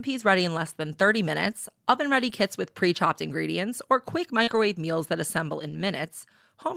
recipes ready in less than 30 minutes, oven ready kits with pre chopped ingredients, or quick microwave meals that assemble in minutes, Home